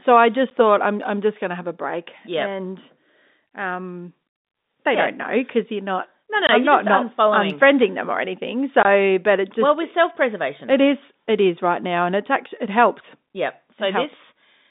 So I just thought I'm I'm just gonna have a break. Yeah. And um they yeah. don't know because you're not no, no, no. I'm you're not, just unfollowing, not unfriending them or anything. So, but it just well, with self-preservation, it is, it is right now, and it's actually it helps. Yep. So it this helps.